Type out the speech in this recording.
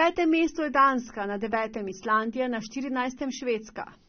petem mestu je Danska, na devetem Islandija, na štirinajstem Švedska.